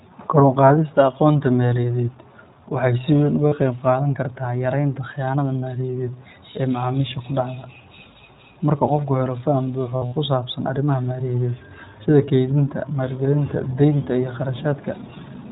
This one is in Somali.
Kor u qaadista aqoonta maaliyadeed waxay si weyn uga qeyb qaadan kartaa yareynta khiyaanada maaliyadeed ee macaamiisha ku dhacda. Marka qofku helo faham buuxa oo ku saabsan arrimaha maaliyadeed sida kaydinta, maalgelinta, deynta, iyo kharashaadka,